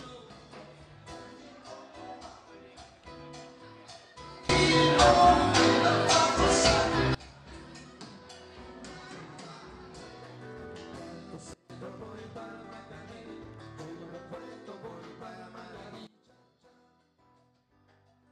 se incorpora en Palma Canela